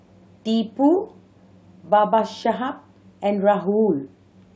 Tipu Babasaheb and Rahul